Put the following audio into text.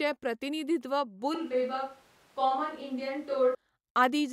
प्रतिनिधित्व बुल बेबक, common Indian toad आदी